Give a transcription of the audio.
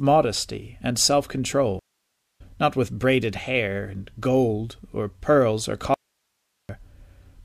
modesty and self control, not with braided hair and gold or pearls or costly